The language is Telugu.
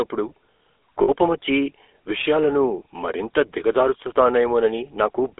కోపమొచ్చి విషయాలను మరింత దిగజార్చుతానేమోనని నాకు